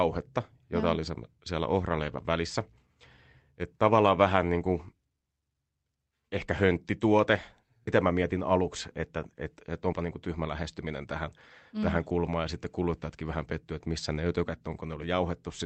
jauhetta, jota Joo. oli se, siellä ohraleivän välissä. Et tavallaan vähän niin kuin ehkä hönttituote, itse mä mietin aluksi, että että et onpa niin kuin tyhmä lähestyminen tähän, mm. tähän kulmaan, ja sitten kuluttajatkin vähän pettyy, että missä ne ötökät onko ne ollut jauhettu sinne.